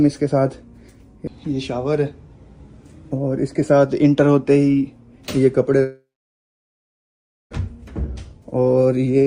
इसके साथ ये शावर है और इसके साथ इंटर होते ही ये कपड़े और ये